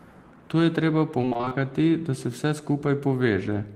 Tu je treba pomagati, da se vse skupaj poveže.